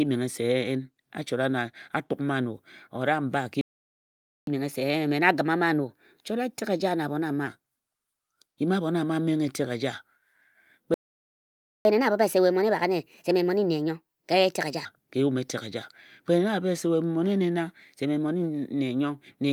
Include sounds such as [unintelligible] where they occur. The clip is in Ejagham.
menghe se ee a chara na a tuk ma ano [unintelligible] or amba a ki menghe se ee mme na a gǝma ma ano. Chot etek eja na abhon ama. Yim abhon ama a menghe etek eja. Kpe nne na a bhǝp-i ye se we mmon-i-baghe nne se mme mmon i nne nyo. Ka etek eja, ka eyu etek eja. Kpe nne na a bhǝbhe ye se we mmon ene se me mmon i nne nnyo nne